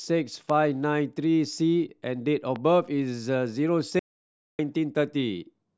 six five nine three C and date of birth is zero six nineteen thirty